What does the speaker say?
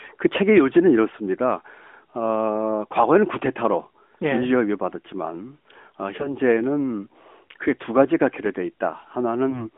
그 책의 요지는 이렇습니다. 어, 과거에는 구테타로 예. 민주주의가 위협받았지만 어, 현재는 크게 두 가지가 결여돼 있다. 하나는